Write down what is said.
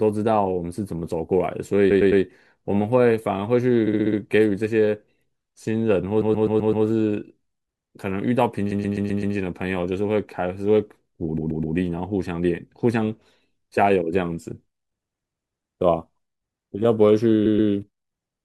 都知道我们是怎么走过来的，所以我们会反而会去给予这些新人或是可能遇到瓶颈的朋友，就是会还是会鼓励，然后互相练、互相加油这样子，对吧？比较不会去，